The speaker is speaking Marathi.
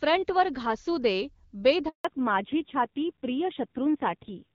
फ्रंटवर घासू दे बेधडक माझी छाती प्रिय शत्रूंसाठी